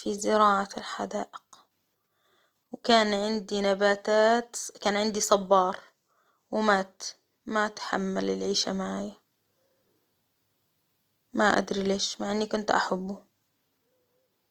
في زراعة الحدائق، وكان عندي نباتات كان عندي صبار، ومات ما تحمل العيشة معايا، ما أدري ليش؟ مع إني كنت أحبه،